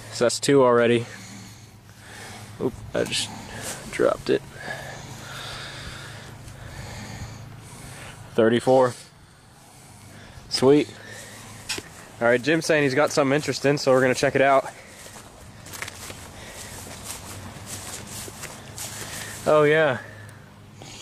That's two already. Oop, I just dropped it. 34. Sweet. All right, Jim's saying he's got something interesting, so we're gonna check it out. Oh yeah.